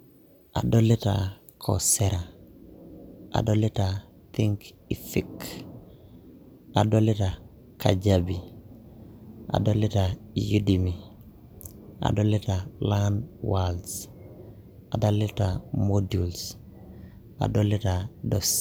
kadolita coursera adoita thinkific adolita jabi adolita udemy adolita learnworlds adolita moodle adolita